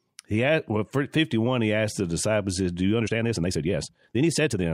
He asked well for fifty one he asked the disciples, Do you understand this? And they said, Yes. Then he said to them,